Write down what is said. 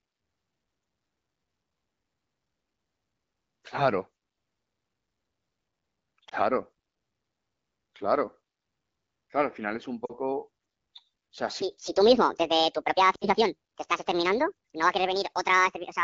Claro, claro, claro, claro, al final es un poco, o sea, si, si tú mismo, desde tu propia civilización, te estás exterminando, no va a querer venir otra, extermi- o sea,